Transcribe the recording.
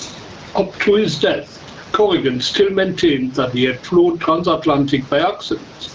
Up to his death, Corrigan still maintained that he had flown transatlantic by accident.